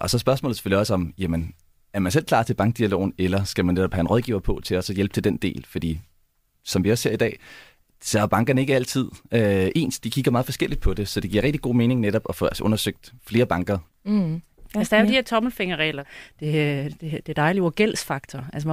og så spørgsmålet selvfølgelig også om, jamen, er man selv klar til bankdialogen, eller skal man netop have en rådgiver på til at hjælpe til den del, fordi som vi også ser i dag, så er bankerne ikke altid øh, ens. De kigger meget forskelligt på det, så det giver rigtig god mening netop at få altså, undersøgt flere banker. Mm. Altså, der er jo de her tommelfingerregler. Det, øh, det, det dejlige ord gældsfaktor. Altså, hvor